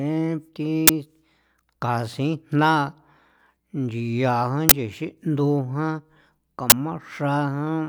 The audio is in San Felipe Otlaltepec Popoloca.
ngee nthi kansijna nchia jan nchexin 'ndu jan, kamaxra jan